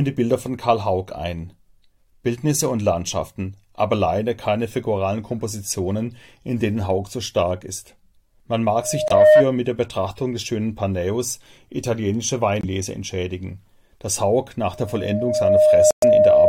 die Bilder von Karl Haug ein. Bildnisse und Landschaften, aber leider keine figuralen Kompositionen, in denen Haug so stark ist. Man mag sich dafür mit der Betrachtung des schönen Paneus italienische Weinlese entschädigen, das Haug nach der Vollendung seiner Fresken in der